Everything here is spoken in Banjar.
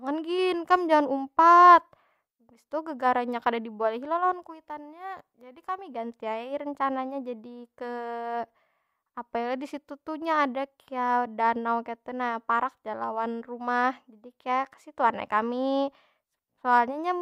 Jangan gin, kam jangan umpat. Habis tu gegara inya kada dibolehi lo lawan kuitannya, jadi kami ganti ai rencananya jadi ke, apa yo lah di situ tu nya ada kaya danau kaytu na. Parak ja lawan rumah, jadi kaya kesituan ai kami. Soalnya nya